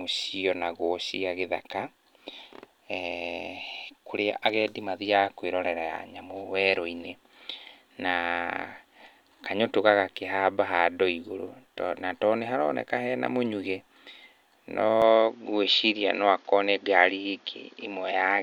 cionagwo cia gĩthaka kũrĩa agendi mathiaga kwĩrorera nyamũ gĩthaka-inĩ. Na kanyũtũ gaka gakĩhamba handũ igũrũ, tondũ ona nĩharoneka hena mũnyugĩ, no ngwĩciria no akorwo nĩ ngari ĩngĩ ĩmwe ya